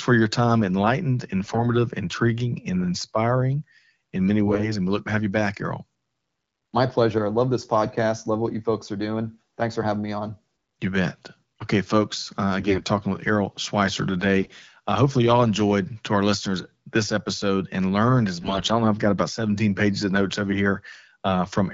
for your time. Enlightened, informative, intriguing, and inspiring in many ways. And we look to have you back, Errol. My pleasure. I love this podcast. Love what you folks are doing. Thanks for having me on. You bet. Okay, folks, uh, again, talking with Errol Schweizer today. Uh, hopefully, y'all enjoyed to our listeners this episode and learned as much. I don't know, I've got about 17 pages of notes over here uh, from